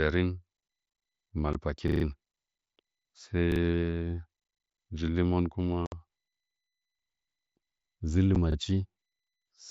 kɨjarih marpakin sɚ nji ndɨ monkimɚum dzɨ lɨ machi